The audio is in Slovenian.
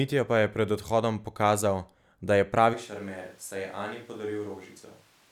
Mitja pa je pred odhodom pokazal, da je pravi šarmer, saj je Ani podaril rožico.